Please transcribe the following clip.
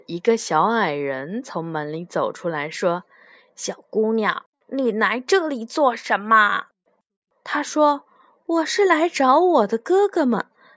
一个小矮人从门里走出来，说：“小姑娘，你来这里做什么？”他说。我是来找我的哥哥们，